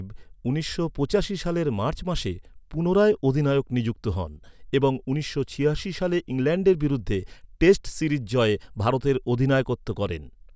উনিশশো পঁচাশি সালের মার্চ মাসে পুনরায় অধিনায়ক নিযুক্ত হন এবং উনিশশো ছিয়াশি সালে ইংল্যান্ডের বিরুদ্ধে টেস্ট সিরিজ জয়ে ভারতের অধিনায়কত্ব করেন।